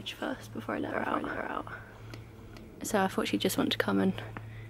first before I let her out. So I thought she'd just want to come and